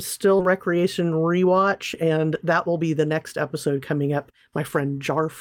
still and Recreation rewatch, and that will be the next episode coming up. My friend Jarf,